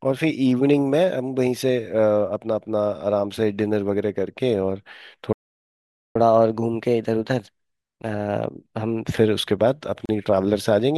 और फिर इवनिंग में हम वहीं से अ, अपना अपना आराम से डिनर वगैरह करके और थोड़ा और घूम के इधर उधर अ, हम फिर उसके बाद अपनी ट्रैवलर से आ जाएंगे